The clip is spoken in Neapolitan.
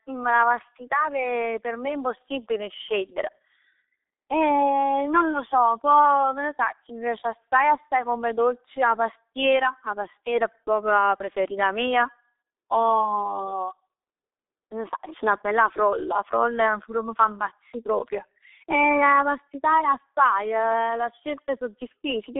tenimm 'na vastità che p' me è impossibile scegliere. E non lo so, poi che ne sacc, m' piac assaje assaje come dolc 'a pastiera, 'a pastiera è proprio 'a preferita mia, o che ne sacc, 'na bella frolla, 'a frolla pur m' fa impazzì proprio. E 'a vastità è assaje, le scelte sono difficili,